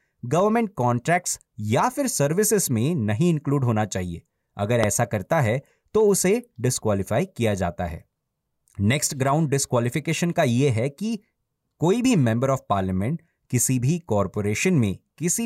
government contracts या फिर services में नहीं इंक्लूड होना चाहिए अगर ऐसा करता है तो उसे डिस्क्वालिफाई किया जाता है नेक्स्ट ग्राउंड डिस्कालिफिकेशन का यह है कि कोई भी मेंबर ऑफ पार्लियामेंट किसी भी कॉरपोरेशन में किसी